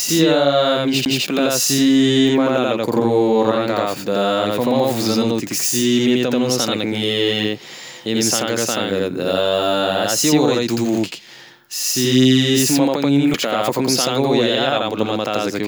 isia misy plasy malalaky rô rangaha f'da efa mavozo agnao ty da sy mety amignao sagnaky gne e misangasanga, da asia avao raha hidoboky, sy sy mampagnino loatry ka afaky misanga avao iaho, iaho raha mbola matanzaky